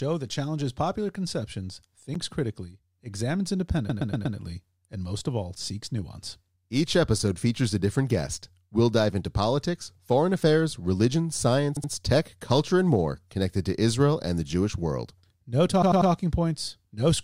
show that challenges popular conceptions, thinks critically, examines independently, and most of all, seeks nuance. Each episode features a different guest. We'll dive into politics, foreign affairs, religion, science, tech, culture, and more connected to Israel and the Jewish world. No talking points, no